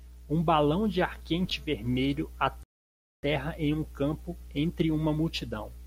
Um balão de ar quente vermelho aterra em um campo entre uma multidão.